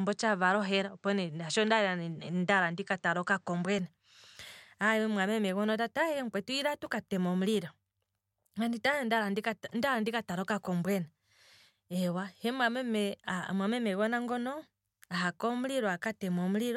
tshimwe tsha vala ohela, shaashi ondali ndaala ndika tale oka kombwena, aye mwameme gona otati aye mukwetu ila tuka teme omulilo, ngaye anditi aye ondaala ndika tale oka kombwena, he mumwameme gona ngono, aha aka teme omulilo